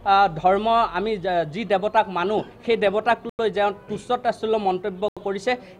ধৰ্ম আমি যি দেৱতাক মানো সেই দেৱতাক লৈ যে তুচ্ছ মন্তব্য কৰিছে